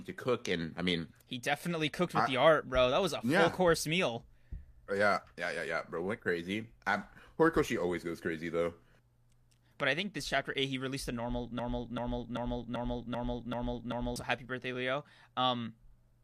to cook and I mean He definitely cooked with I, the art, bro. That was a full yeah. course meal. Yeah, yeah, yeah, yeah, bro. Went crazy. I'm Horikoshi always goes crazy though. But I think this chapter eight, he released a normal number Also, happy birthday, Leo. Um,